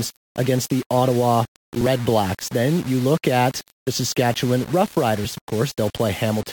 against the Ottawa Red Blacks. Then you look at the Saskatchewan Roughriders. Of course, they'll play Hamilton